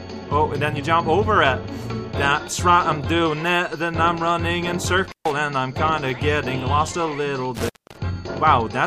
Oh, and then you jump over it. That's right, I'm doing it. Then I'm running in circle and I'm kinda getting lost a little Wow, that